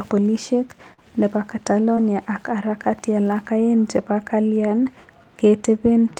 polishek nepo catalonia ak harakati alak aegn chepo kalian ketepen